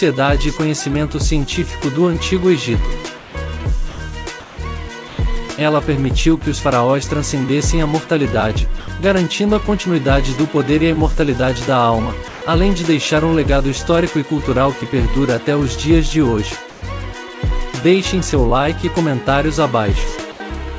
sociedade e conhecimento científico do Antigo Egito ela permitiu que os faraós transcendessem a mortalidade, garantindo a continuidade do poder e a imortalidade da alma, além de deixar um legado histórico e cultural que perdura até os dias de hoje. Deixem seu like e comentários abaixo.